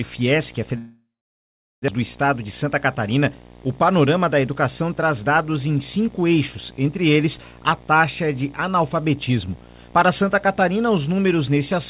Fiesc, a Federação Estado de Santa Catarina o panorama da educação traz dados em cinco eixos, entre eles a taxa de analfabetismo. Para Santa Catarina, os números nesse